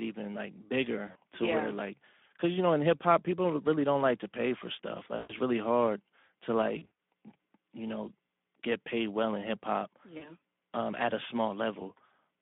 even like bigger to yeah. where like, cause you know in hip hop people really don't like to pay for stuff. Like it's really hard to like, you know, get paid well in hip hop. Yeah. Um, at a small level.